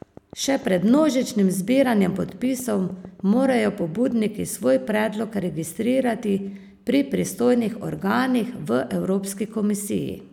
Še pred množičnim zbiranjem podpisov morajo pobudniki svoj predlog registrirati pri pristojnih organih v evropski komisiji.